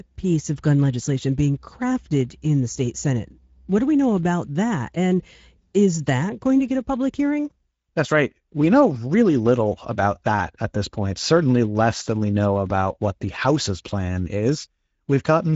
piece of gun legislation being crafted in the state Senate. What do we know about that? And is that going to get a public hearing? That's right. We know really little about that at this point, certainly less than we know about what the House's plan is. We've gotten